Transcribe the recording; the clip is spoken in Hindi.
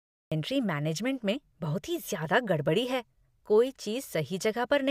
इन्वेंट्री मैनेजमेंट में बहुत ही ज्यादा गड़बड़ी है। कोई चीज़ सही जगह पर